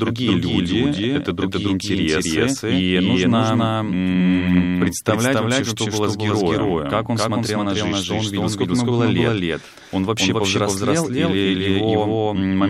другие люди, это другие интересы, и нужно представлять вообще, что было с героем, как он смотрел на жизнь, что он видел, сколько ему было лет. Он вообще повзрослел или его